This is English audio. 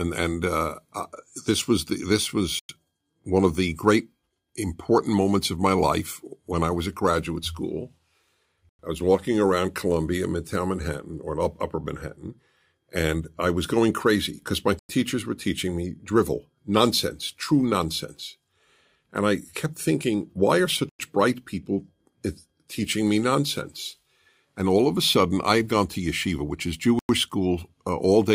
And, and, uh, uh, this was the, this was one of the great important moments of my life when I was at graduate school. I was walking around Columbia, midtown Manhattan, or upper Manhattan, and I was going crazy because my teachers were teaching me drivel, nonsense, true nonsense. And I kept thinking, why are such bright people eh, teaching me nonsense? And all of a sudden, I had gone to yeshiva, which is Jewish school uh, all day